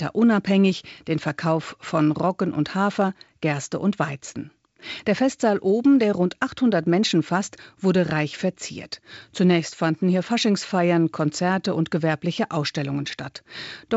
wetterunabhängig, den Verkauf von Roggen und Hafer, Gerste und Weizen. Der Festsaal oben, der rund 800 Menschen fasst, wurde reich verziert. Zunächst fanden hier Faschingsfeiern, Konzerte und gewerbliche Ausstellungen statt. Doch